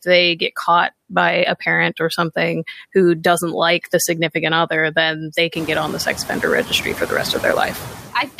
they get caught by a parent or something who doesn't like the significant other, then they can get on the sex offender registry for the rest of their life. I